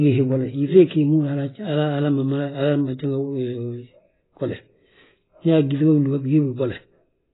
gí hii gole, yíŧe ggí hi ma húri yaa hala ma, mada, hal ma joo gole, nyaa gyíŧi ma bindúba bigi bigii gole